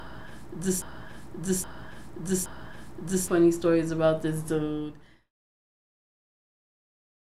funny stories about this dude, as well as I also love